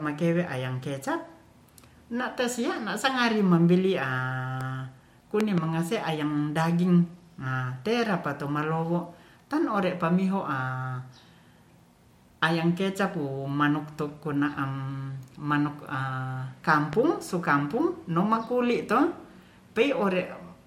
ayang kecap na'tesia'na sangarimambili'a kuni'magase ayang daging'a terapate tumalowo tan ore pamiho'a ayang kecap wo manuktu' kunaang manuk a sup kampung nomakuli to pei ore'